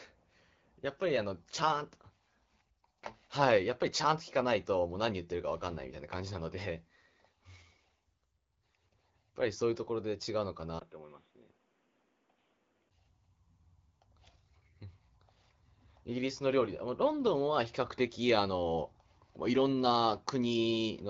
やっぱりあの、ちゃんと、はい、やっぱりちゃんと聞かないと、もう何言ってるかわかんないみたいな感じなので、やっぱりそういうところで違うのかなって思いますね。イギリスの料理、もうロンドンは比較的、あの、もういろんな国の